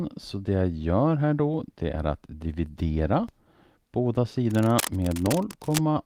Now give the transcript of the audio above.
Så det jag gör här då, det är att dividera båda sidorna med